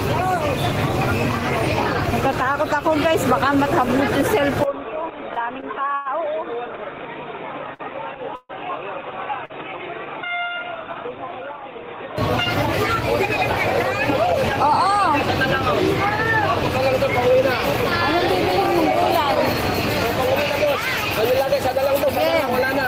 ako guys. Baka matablot yung cellphone ko. Daming tao. Oh. Oo. Anong bibili mong kulay? Ano lang guys, ano lang daw, wala na.